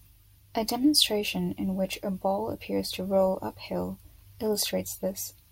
A demonstration in which a ball appears to roll uphill illustrates this.